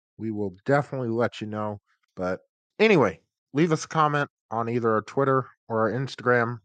We will definitely let you know. But anyway, leave us a comment on either our Twitter or our Instagram.